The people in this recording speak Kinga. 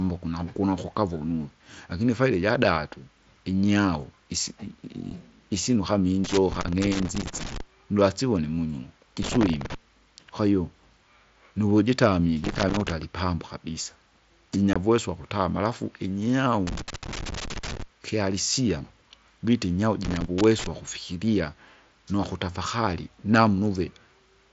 namauku nahuku naukukavu unune, lakini ifaisa ijadatu, inyau isi- i- i- isinu kama inzoka ng'enzisi, dwasivona munyumba, jiswime, kwahiyo, nuvujitamie jitamie ukuta alipambo kabisa. jinyavuweso wakutama alafu inyau, kiharisia, vita inyau jinyanguweso wakufikiria, nokutafakari namna uve,